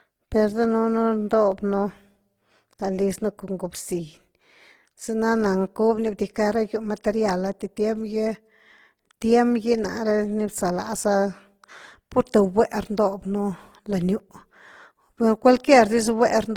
Per danuunu rndob nú lany liz nú cun gob ziny za na-na cuny ni bdicka ra gyu material ah eintu tiem gy tiemgy ná’re bza laza, pur’te bwe rndob nú lany gyu cualquier diz bue